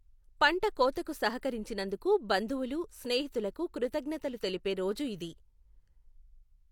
పంట కోతకు సహకరించినందుకు బంధువులు, స్నేహితులకు కృతజ్ఞతలు తెలిపే రోజు ఇది.